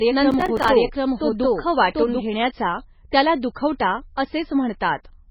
नंतर कार्यक्रम होतो तो दुःख वाटुन घेण्याचा त्याला 'दुखवटा' असेच म्हणतात.